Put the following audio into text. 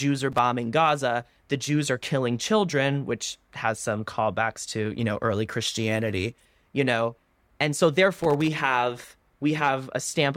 Jews are bombing Gaza, the Jews are killing children, which has some callbacks to, you know, early Christianity, you know. And so therefore we have we have a stamp